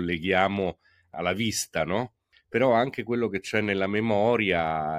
colleghiamo alla vista, no? però anche quello che c'è nella memoria,